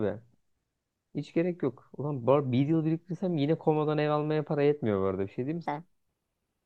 Hiç gerek yok. Ulan bar, bir yıl biriktirsem yine Koma'dan ev almaya para yetmiyor bu arada. Bir şey diyeyim mi sana?